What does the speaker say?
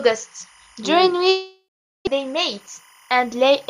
August, during which they mate and lay